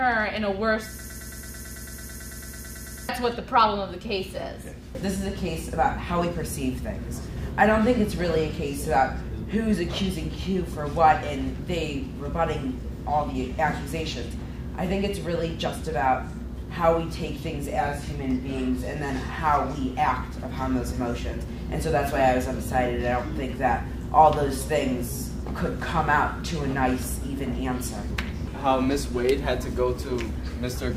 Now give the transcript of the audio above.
her in a worse that's what the problem of the case is. This is a case about how we perceive things. I don't think it's really a case about who's accusing who for what and they rebutting all the accusations. I think it's really just about how we take things as human beings and then how we act upon those emotions. And so that's why I was undecided. I don't think that all those things could come out to a nice, even answer. How Miss Wade had to go to Mr.